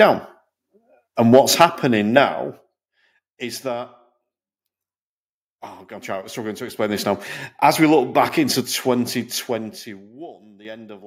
down, and what's happening now is that oh, I'm struggling to explain this now. As we look back into 2021, the end of